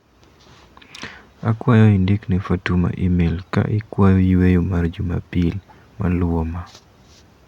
Akwayo indik ne Fatuma imel ka ikwayo yueyo mar juma pil maluwo ma.